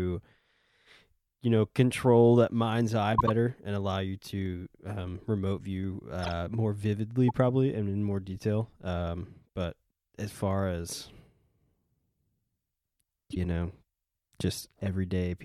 you know control that mind's eye better and allow you to um, remote view uh, more vividly probably and in more detail um, but as far as you know just everyday